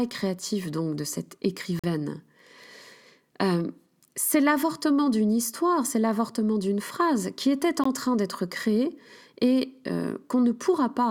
créatif, donc, de cette écrivaine. Euh, c'est l'avortement d'une histoire, c'est l'avortement d'une phrase qui était en train d'être créée et euh, qu'on ne pourra